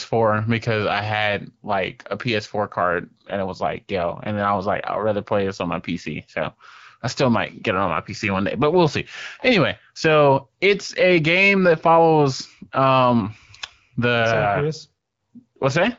PS4 because I had like a PS4 card, and it was like yo. And then I was like, I'd rather play this on my PC. So I still might get it on my PC one day, but we'll see. Anyway, so it's a game that follows um the. What's that?